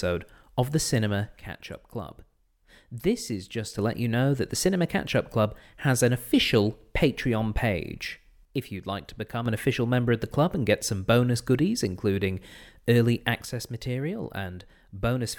of the Cinema Catch Up Club. This is just to let you know that the Cinema Catch Up Club has an official Patreon page. If you'd like to become an official member of the club and get some bonus goodies, including early access material, and bonus